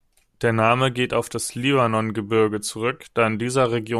Der Name geht auf das Libanongebirge zurück, da in dieser Region